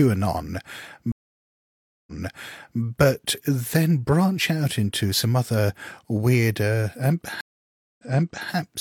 QAnon, but then branch out into some other weirder and perhaps